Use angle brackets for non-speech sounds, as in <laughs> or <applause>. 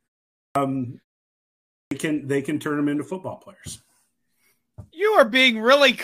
<laughs> um, can they can turn them into football players. You are being really